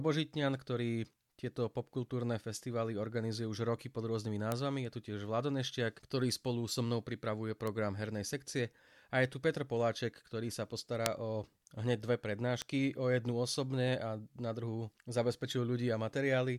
robožitňan, ktorý tieto popkultúrne festivály organizuje už roky pod rôznymi názvami. Je tu tiež Vlado ktorý spolu so mnou pripravuje program hernej sekcie. A je tu Petr Poláček, ktorý sa postará o hneď dve prednášky, o jednu osobne a na druhú zabezpečujú ľudí a materiály.